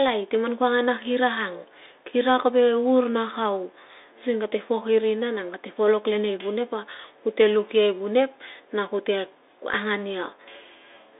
dalai ti man ku angan a kirak ang kirak ve ur na kau using kate pok i rina nag kate polok le nei vunep nei kate luk ia e vunep na kate angan ia